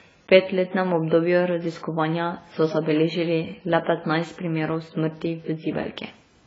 V petletnem obdobju raziskovanja so zabeležili le petnajst primerov smrti v zibelki.